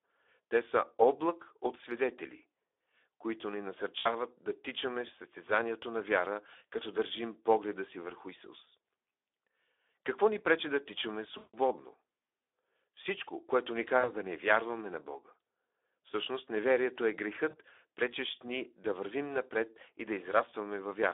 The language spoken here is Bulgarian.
Те са облак от свидетели, които ни насърчават да тичаме в състезанието на вяра, като държим погледа си върху Исус. Какво ни пречи да тичаме свободно? Всичко, което ни кара да не вярваме на Бога. Всъщност неверието е грехът, пречещ ни да вървим напред и да израстваме във